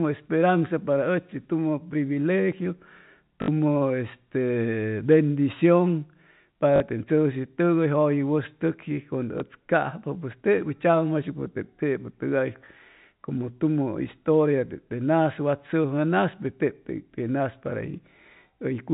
esperanza para ʉchi tumʉ privilegiu tumʉ este bendicion para ten tzʉshitʉgay jʉji wʉstʉkji cuando ʉds cajpa pues tep hʉy tzagʉmjayshucpa tepʉtʉgais como tumʉ historia tep te nas wat sʉjʉ nas pe tec tei te nas para hʉy